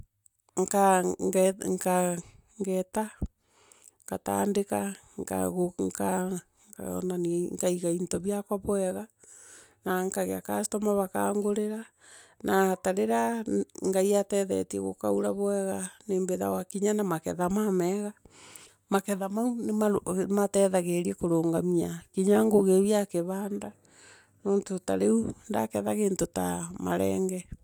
nka. nge inka ngeeta. ngatandika. nkaiga into biaakwa bwega. na nkagea customer baangunira. na tarira ngai ateethetio gukaura bwega ni mbithagura kinya na maketha maamega. maketha mau nimatethagiria. kimya kurungamia ngugi iiu ya kibanda. nontu. ta riu ndaketha gintu ta marenge.